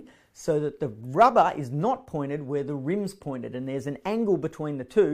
so that the rubber is not pointed where the rim's pointed and there's an angle between the two,